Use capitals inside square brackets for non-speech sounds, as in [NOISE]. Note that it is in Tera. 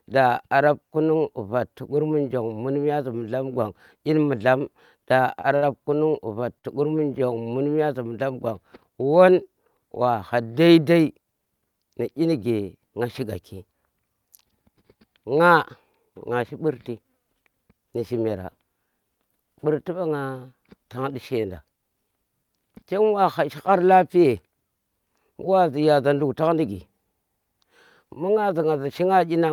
da, arap, kunung, vat, kurmun, njong, mut, myasi, mudlam, gwang, dyin mudlam, da, arap, kunung, vat, kurmun, njong, mut, myasi, mudlam, gwang, won, wa ha dai dai ni inige nga shiga ki, nga, nga shi burti ni jimera ɓurti ɓangna tang di she nda chem wa [HESITATION] har lapiye mbu wa ziya za nduk tan ndugi mbu nga zi za shi nga kyi